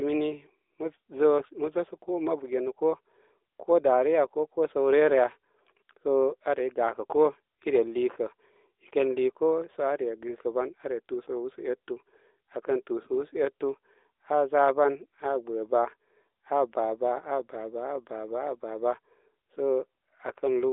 mini mə zo mə zo sə koo, mabu ge nu koo koo da ryə ya ko koo səw ryə rə ya? Sə aa rey gakə koo, ire liikə i kən lii koo, so aa re gɨkə ban aa re túsəgə usú etu a kən túsə úsú etu aa za ban aa gbə baa. Aba baa, a ba baa, aa ba baa, aa ba baa, sə aakən aa kən lúú.